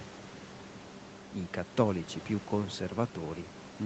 I cattolici più conservatori